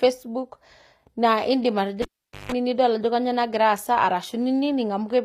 Facebook naa indim atijing'a nidol ajo kainyio nagira aasa amu